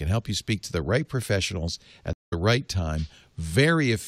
can help you speak to the right professionals at the right time very